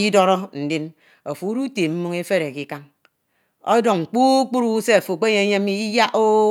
idọrọ ndin ofọ udutem mmon efere ke ikan odọñ kpukpru se ofo ekpeyem, iyak--o